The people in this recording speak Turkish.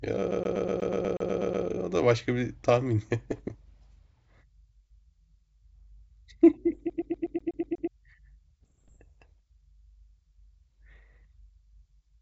Ya o da başka bir tahmin.